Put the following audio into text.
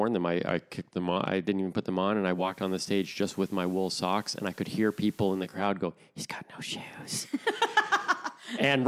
worn them. I, I kicked them on. I didn't even put them on, and I walked on the stage just with my wool socks, and I could hear people in the crowd go, "He's got no shoes." and